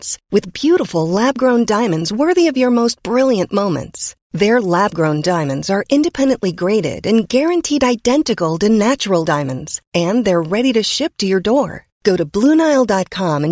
وردی of your most brilliant moments diamonds independently graded and guaranteed identical ڈینڈ natural diamonds ready to off dot com